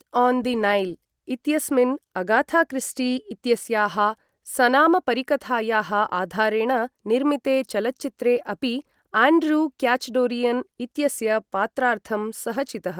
On the Nile इत्यस्मिन् Agatha Christie इत्यस्याः सनामपरिकथायाः आधारेण निर्मिते चलच्चित्रे अपि, आण्ड्रू क्याचडोरियन् इत्यस्य पात्रार्थं सः चितः।